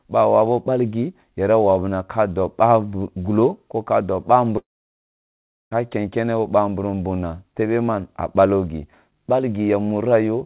ba wawoh balgi yira wawunah ka dob ba gulloh ko ka dob babirim, ka ken ke neh woh babirim bunah tebe man ah ballogi. Balgi ya mura yoh